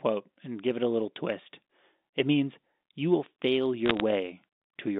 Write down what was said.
quote and give it a little twist, it means you will fail your way to your